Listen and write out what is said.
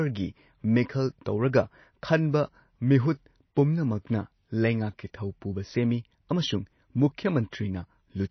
ꯃꯤꯈꯜ ꯇꯧꯔꯒ ꯈꯟꯕ ꯃꯤꯍꯨꯠ ꯄꯨꯝꯅꯃꯛꯅ ꯂꯩꯉꯥꯛꯀꯤ ꯊꯧ ꯄꯨꯕ ꯁꯦꯝꯃꯤ ꯑꯃꯁꯨꯡ ꯃꯨꯈ꯭ꯌ ꯃꯟꯇ꯭ꯔꯤꯅ